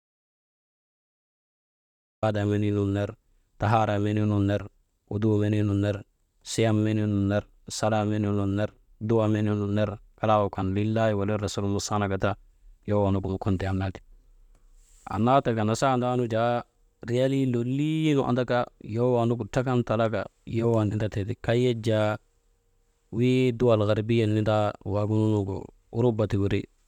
ibaadaa menii nun ner, tahaara menii nun ner, wuduu menii nun ner, siyam nenii nun salaa menii nun duwa menii nun ner, kalaagu kan lillaahi wa lil rasul mussanaka ta, yowoo nuŋu dukon tee annati, annaa taka, nasandaa nu jaa kay riyalii nu, riyalii lolii andaka yowoo nugu trakan, yowon indatee ti, kay yak jaa wii duwal harbihen nigu uruba ti wiri.